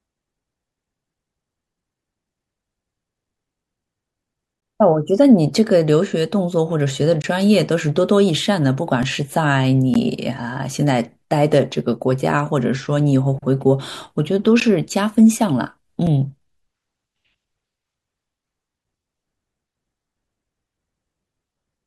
哦，我觉得你这个留学动作或者学的专业都是多多益善的，不管是在你啊现在待的这个国家，或者说你以后回国，我觉得都是加分项啦。嗯，